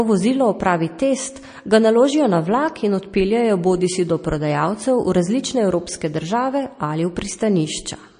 vozilo opravi test, ga naložijo na vlak in odpeljejo bodisi do prodajalcev v različne evropske države ali v pristanišča.